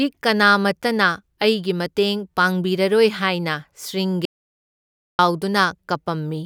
ꯀꯅꯥꯃꯇꯅ ꯑꯩꯒꯤ ꯃꯇꯦꯡ ꯄꯥꯡꯕꯤꯔꯔꯣꯏ ꯍꯥꯏꯅ ꯁ꯭ꯔꯤꯡꯒꯦꯔꯤꯅ ꯂꯥꯎꯗꯨꯅ ꯀꯞꯄꯝꯃꯤ꯫